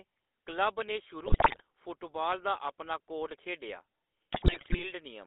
Club ने शुरू च फुटबाल दा अपना कोड खेढेआ: शेफील्ड नियम।